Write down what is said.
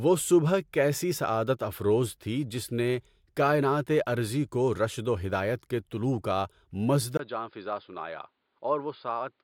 وہ صبح کیسی سعادت افروز تھی جس نے کائنات ارضی کو رشد و ہدایت کے طلوع کا مژدہ جانفزا سنایا اور وہ ساعت